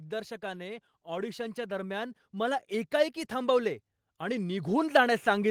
दिग्दर्शकाने ऑडिशनच्या दरम्यान मला एकाएकी थांबवले आणि निघून जाण्यास सांगितले